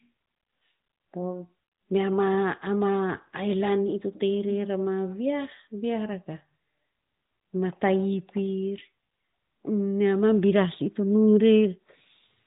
po, me ama- ama aelan ito te rer ama viah- viah rakah. Ma tahi pir, mea ma biras ito nung rer.